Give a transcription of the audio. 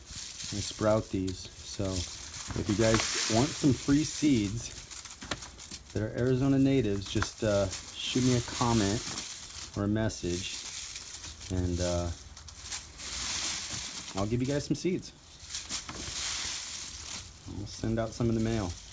sprout these. So if you guys want some free seeds that are Arizona natives, just uh, shoot me a comment or a message and uh, I'll give you guys some seeds. We'll send out some in the mail.